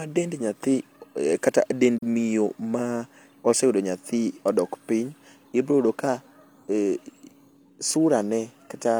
a dend miyo ma oseyudo nyathi odok piny ibiro yudo ka sura ne kata